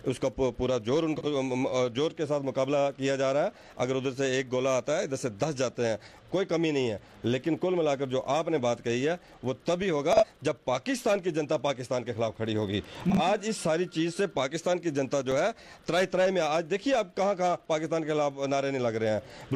उसका पूरा जोर उनको जोर के साथ मुकाबला किया जा रहा है अगर उधर से एक गोला आता है इधर से दस जाते हैं कोई कमी नहीं है लेकिन कुल मिलाकर जो आपने बात कही है वो तभी होगा जब पाकिस्तान की जनता पाकिस्तान के खिलाफ खड़ी होगी हम्म। आज इस सारी चीज़ से पाकिस्तान की जनता जो है त्राई त्राई में आज देखिए आप कहाँ कहाँ पाकिस्तान के खिलाफ नारे नहीं लग रहे हैं